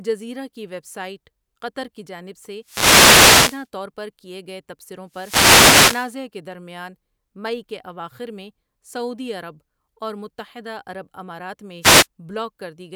Al Jazeera کی website Qatar کی جانب سے مبینہ طور پر کیے گئے تبصروں پر تنازعہ کے درمیان مئی کے اواخر میں سعودی عرب اور متحدہ عرب امارات میں بلاک کر دی